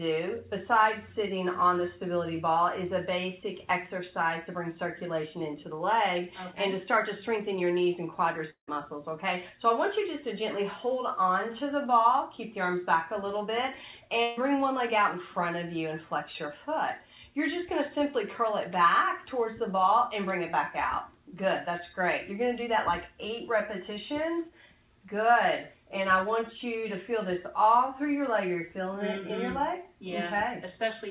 do, besides sitting on the stability ball, is a basic exercise to bring circulation into the leg okay. and to start to strengthen your knees and quadricep muscles, okay? So I want you just to gently hold on to the ball, keep the arms back a little bit, and bring one leg out in front of you and flex your foot. You're just gonna simply curl it back towards the ball and bring it back out. Good, that's great. You're gonna do that like eight repetitions. Good. And I want you to feel this all through your leg. You're feeling it mm-hmm. in your mm-hmm. leg? Yeah. Okay. Especially